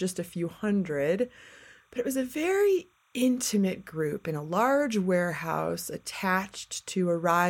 just a few hundred, but it was a very intimate group in a large warehouse attached to a riding